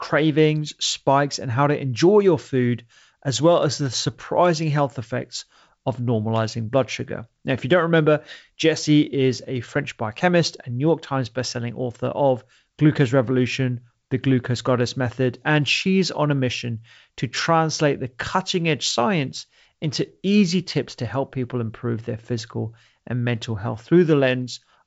cravings, spikes, and how to enjoy your food, as well as the surprising health effects of normalizing blood sugar. Now, if you don't remember, Jessie is a French biochemist and New York Times bestselling author of Glucose Revolution, The Glucose Goddess Method, and she's on a mission to translate the cutting edge science into easy tips to help people improve their physical and mental health through the lens